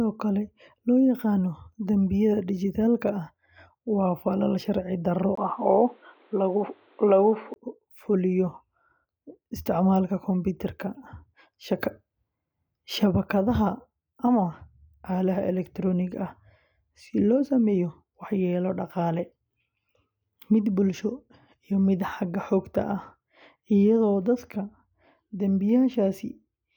kale loo yaqaan dambiyada dhijitaalka ah, waa falal sharci-darro ah oo lagu fulo isticmaalka kombiyuutarada, shabakadaha, ama aaladaha elektarooniga ah si loo sameeyo waxyeello dhaqaale, mid bulsho, iyo mid xagga xogta ah, iyadoo dadka